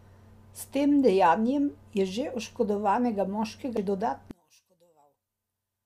S tem dejanjem je že oškodovanega moškega še dodatno oškodoval.